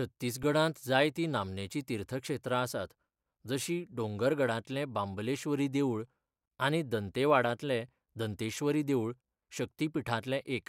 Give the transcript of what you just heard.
छत्तीसगडांत जायतीं नामनेचीं तीर्थक्षेत्रां आसात, जशीं डोंगरगडांतलें बांबलेश्वरी देवूळ आनी दंतेवाडांतलें दंतेश्वरी देवूळ, शक्तीपीठांतलें एक.